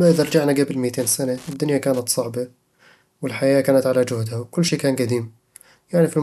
إذا رجعنا قبل ميتين سنة، الدنيا كانت صعبة والحياة كانت على جهدها، وكل شيء كان قديم يعني في